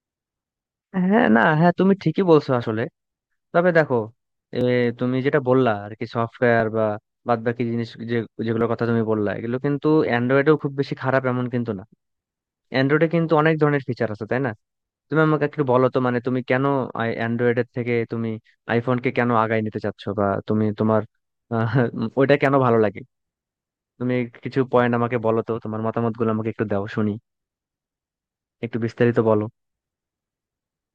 হ্যাঁ না হ্যাঁ তুমি ঠিকই বলছো আসলে তবে দেখো এ, তুমি যেটা বললা আর কি সফটওয়্যার বা বাদ বাকি জিনিস যে যেগুলোর কথা তুমি বললা এগুলো কিন্তু অ্যান্ড্রয়েডেও খুব বেশি খারাপ এমন কিন্তু না অ্যান্ড্রয়েডে কিন্তু অনেক ধরনের ফিচার আছে তাই না তুমি আমাকে একটু বলো তো মানে তুমি কেন অ্যান্ড্রয়েডের থেকে তুমি আইফোনকে কেন আগায় নিতে চাচ্ছ বা তুমি তোমার আহ, উম, ওইটা কেন ভালো লাগে তুমি কিছু পয়েন্ট আমাকে বলো তো তোমার মতামতগুলো আমাকে একটু দাও শুনি একটু বিস্তারিত বলো